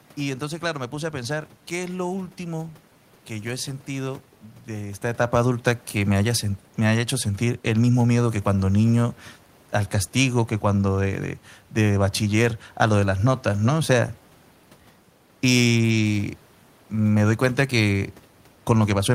Y entonces, claro, me puse a pensar, ¿qué es lo último que yo he sentido de esta etapa adulta que me haya, me haya hecho sentir el mismo miedo que cuando niño al castigo, que cuando de, bachiller a lo de las notas, ¿no? O sea, y me doy cuenta que con lo que pasó